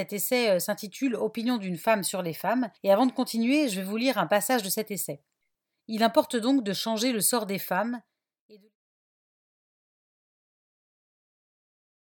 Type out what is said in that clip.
cet essai euh, s'intitule Opinion d'une femme sur les femmes. Et avant de continuer, je vais vous lire un passage de cet essai. Il importe donc de changer le sort des femmes et de les sortir du néant où l'opinion les replonge.